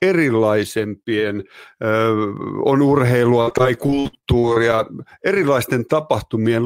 erilaisempien, ö, on urheilua tai kulttuuria, erilaisten tapahtumien